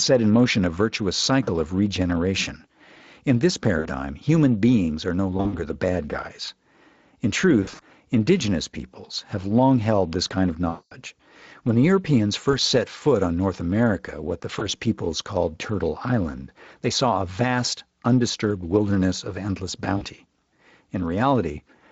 set in motion a virtuous cycle of regeneration. In this paradigm, human beings are no longer the bad guys. In truth, indigenous peoples have long held this kind of knowledge. When the Europeans first set foot on North America, what the first peoples called Turtle Island, they saw a vast, undisturbed wilderness of endless bounty. In reality,